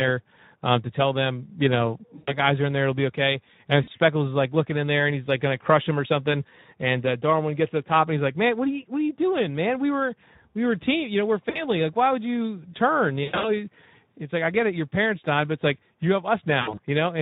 there um, to tell them, you know, guys are in there, it'll be okay. And Speckles is like looking in there, and he's like gonna crush him or something. And uh, Darwin gets to the top, and he's like, "Man, what are you, what are you doing, man? We were, we were team, you know, we're family. Like, why would you turn? You know." It's like I get it, your parents died, but it's like you have us now, you know. And